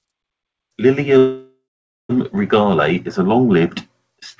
"Lilium regale" is a long-lived,